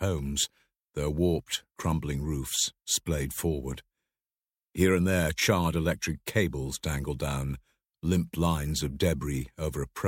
homes, their warped, crumbling roofs splayed forward. Here and there, charred electric cables dangle down, limp lines of debris over a